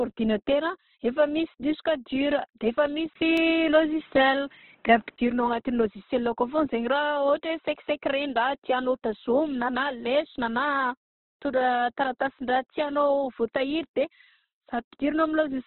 ordinatera efa misy diska dur de efa misy logiciel, de ampidirinao ao agnatin'ny logiciel akao foagna zay raha ôhatr'e sec- secret ndraha tianao tazomina na lesona na t- ra- taratasy ndraha tianao ho vaotahiry de ampidirinao amy logiciel